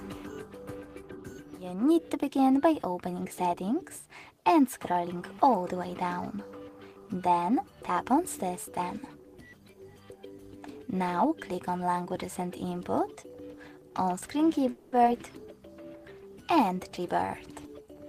You need to begin by opening settings and scrolling all the way down. Then tap on system. Now click on languages and input, on-screen keyboard and keyboard.